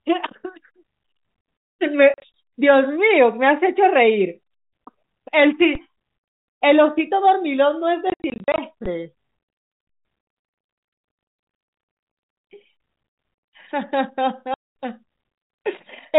Me- Dios mío, me has hecho reír. El, si- el osito dormilón no es de Silvestre.